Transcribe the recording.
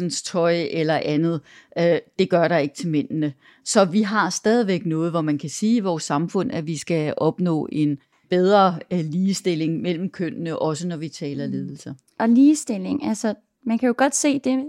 tøj eller andet. Øh, det gør der ikke til mændene. Så vi har stadigvæk noget, hvor man kan sige i vores samfund, at vi skal opnå en bedre øh, ligestilling mellem kønnene, også når vi taler mm. ledelser. Og ligestilling, altså man kan jo godt se det